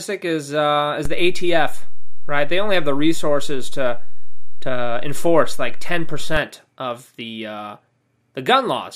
is uh, is the ATF, right? They only have the resources to to enforce like 10% of the uh, the gun laws,